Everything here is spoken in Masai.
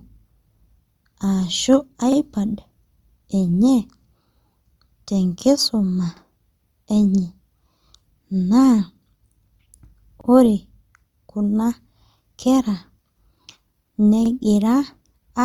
ashu i-pad enye tenkisuma enye naa ore kuna kera negira